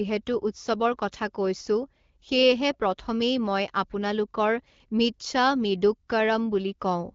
যিহেতু উৎসৱৰ কথা কৈছো, সেয়েহে প্ৰথমেই মই আপনালোকৰ মিচ্ছামিদুক্কড়ম বুলি কওঁ।